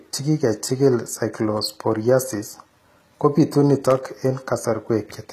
chekikechigil cyclosporiasis, kobitu nitok eng' kasarwek